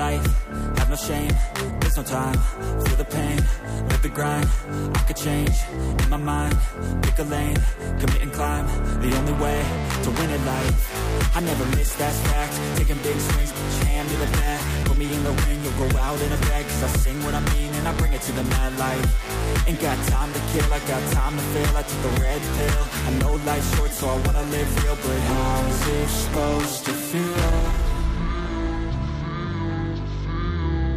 there's no time for the pain, let the grind I could change, in my mind Pick a lane, commit and climb The only way to win at life I never miss, that's fact Taking big swings, each hand to the bat Put me in the ring, you'll go out in a bag Cause I sing what I mean and I bring it to the mad light Ain't got time to kill, I got time to feel I took the red pill I know life's short so I wanna live real But how's it supposed to